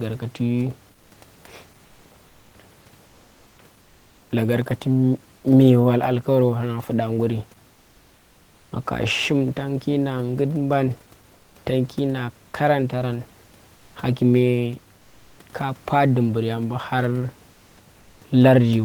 kati mewar algawar wannang fuɗa nguri nga ka shim tang ki nga ngut ban, tanki nga karantaran, haa kume ka pah dumbur ya mbu har larji